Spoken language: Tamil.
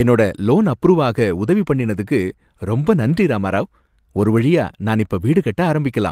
என்னோட லோன் அப்ரூவ் ஆக உதவி பண்ணினதுக்கு ரொம்ப நன்றி ராமாராவ். ஒருவழியா நான் இப்ப வீடு கட்ட ஆரம்பிக்கலாம்.